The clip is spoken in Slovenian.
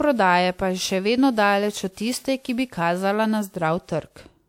prodaje pa je še vedno daleč od tiste, ki bi kazala na zdrav trg.